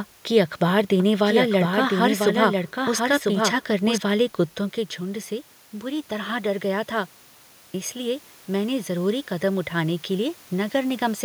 कि अखबार देने वाला लड़का हर सुबह उसका पीछा करने वाले कुत्तों के झुंड से बुरी तरह डर गया था, इसलिए मैंने जरूरी कदम उठाने के लिए नगर निगम